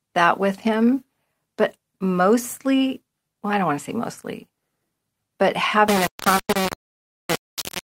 that with him but mostly well i don't want to say mostly but having a confidence that jesus